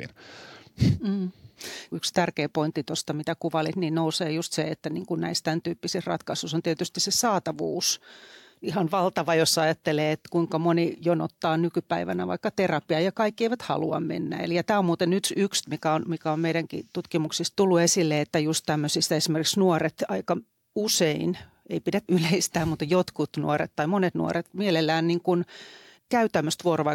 Mm. Yksi tärkeä pointti tuosta, mitä kuvailit, niin nousee just se, että niin kuin näistä tämän tyyppisissä ratkaisuissa on tietysti se saatavuus ihan valtava, jos ajattelee, että kuinka moni jonottaa nykypäivänä vaikka terapiaa ja kaikki eivät halua mennä. Eli ja tämä on muuten yksi, yksi mikä, on, mikä on meidänkin tutkimuksissa tullut esille, että just tämmöisistä esimerkiksi nuoret aika usein, ei pidä yleistää, mutta jotkut nuoret tai monet nuoret mielellään niin kuin – käy tämmöistä